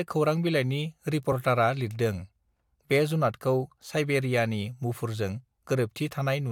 खोरां बिलायनि रिपर्टारआ लिरदों बे जुनातखौ साइबेरियानि मुफुरजों गोरोबथि थानाय